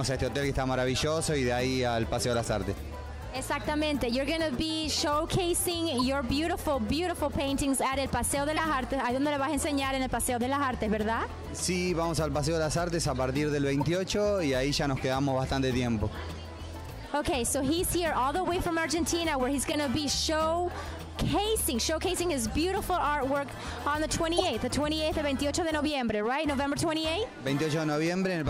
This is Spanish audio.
a este hotel que está maravilloso y de ahí al Paseo de las Artes. Exactamente, you're gonna be showcasing your beautiful, beautiful paintings at el Paseo de las Artes, ahí donde le vas a enseñar en el Paseo de las Artes, ¿verdad? Sí, vamos al Paseo de las Artes a partir del 28 y ahí ya nos quedamos bastante tiempo. Okay, so he's here all the way from Argentina where he's going be showcasing, showcasing his beautiful artwork on the 28th, the 28th, el 28 de noviembre, right? November 28? 28 de noviembre en el